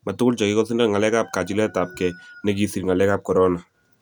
ma tugul che kikosindan ngalek ab kachilet ab gee ne kisir ngalek ab korona